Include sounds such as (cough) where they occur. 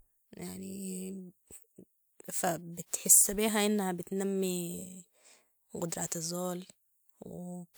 يعني (hesitation) فبتحس بيها أنها بتنمي قدرات الزول وتكون